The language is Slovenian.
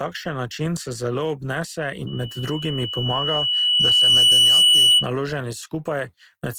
takšen način se zelo obnese in med drugim pomaga, da se medenjaki, naloženi skupaj, med